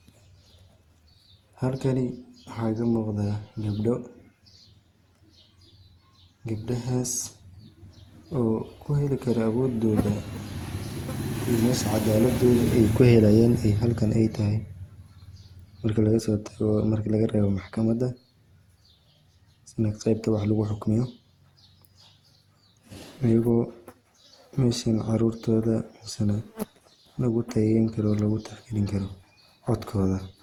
Halkani waxa ka muqda gebdo. Gebdahaas oo ku heli kara awood dooda iyo isaga caleeb dooda ay ku helayeen ay halkan ay tahay. Marka laga soo tago marka laga reebo maxkamadda siinaysan qeyb ka waa xal ku xukmayo. ayeyguu meshaan carurtoda misano lagu tayeekan karo lagu taag galin karo codkooda.